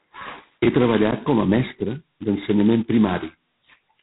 Ha treballat com a mestra d'ensenyament primari.